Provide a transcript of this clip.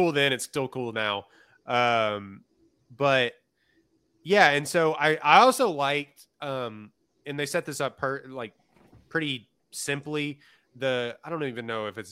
cool then. It's still cool now. Um, but yeah, and so I I also liked um, and they set this up per like pretty simply. The I don't even know if it's